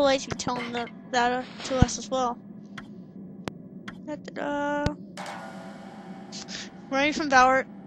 late to be telling that to us as well. Da, da, da. Running from bower,